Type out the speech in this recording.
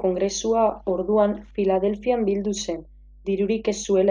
Kongresua, orduan, Filadelfian bildu zen, dirurik ez zuela